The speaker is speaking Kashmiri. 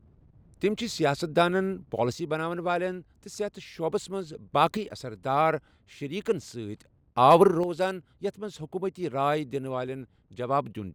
تِم چھِ سیاست دانن، پالسی بناون والٮ۪ن، تہٕ صحت شعبس منٛز باقٕے اثر دار شیٚریٖکن سۭتۍ آوٕر روزان یتھ منٛز حکوٗمتی راے دِنہٕ والٮ۪ن جواب دِیُن